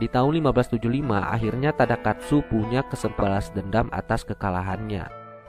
di tahun 1575 akhirnya Tadakatsu punya kesempatan balas dendam atas kekalahannya.